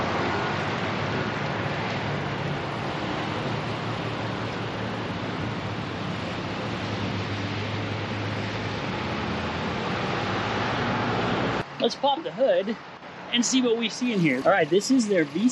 Let's pop the hood and see what we see in here. All right, this is their